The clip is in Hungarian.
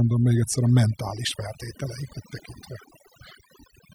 mondom még egyszer a mentális feltételeiket tekintve.